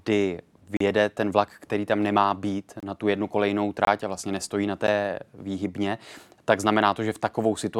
kdy vjede ten vlak, který tam nemá být na tu jednu kolejnou tráť a vlastně nestojí na té výhybně, tak znamená to, že v takovou situaci,